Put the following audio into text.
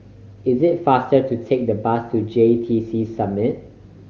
is it faster to take the bus to J T C Summit